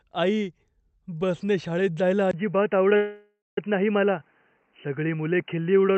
आई, बसने शाळेत जायला अजिबात आवडत नाही मला. सगळी मुले खिल्ली उडवतात माझी.